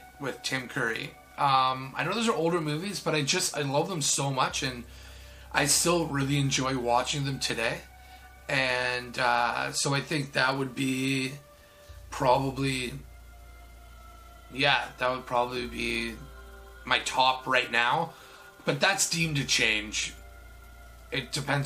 with Tim Curry. Um, I know those are older movies, but I just I love them so much, and I still really enjoy watching them today. And uh, so I think that would be probably, yeah, that would probably be my top right now, but that's deemed to change. It depends